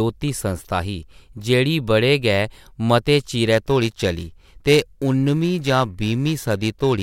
संस्था ही, जेह्‌ड़ी बड़े गै मते चिरै धोड़ी चली ते उन्नमीं जां बीह्मीं सदी धोड़ी